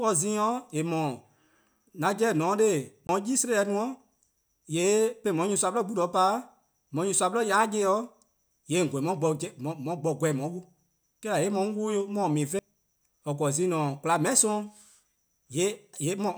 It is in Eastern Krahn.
:za-ih 'weh :eh :mor, :an 'jeh :dao' :mor :on 'ye 'yi 'sleh-deh no 'de :on 'ye 'de nyorsoa-a' 'bli 'gbu pa, 'de :on 'ye 'de nyorsoa-a' 'bli yai' 'ye, :yee' :on :korn :on 'ye gbor :gweh :on 'ye 'wluh, 'de or 'da :yee' mor 'on 'wluh 'o 'mor :or me-a 'vehn, ;or :korn zon+ no-a :kwlaa :meheh' 'sorn, :ka